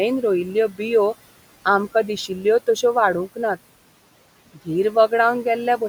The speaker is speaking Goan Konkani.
रोयिल्ल्यो बियो आमकां दिशिल्ल्यो तशो वाडूंक नात. धीर वगडावन गेल्लेभशेन